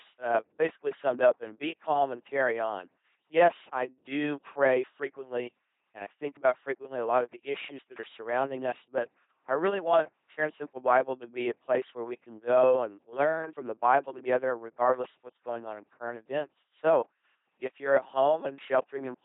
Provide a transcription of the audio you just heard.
uh, basically summed up in be calm and carry on. Yes, I do pray frequently and I think about frequently a lot of the issues that are surrounding us, but I really want Pure and Simple Bible to be a place where we can go and learn from the Bible together, regardless of what's going on in current events. So, if you're at home and sheltering in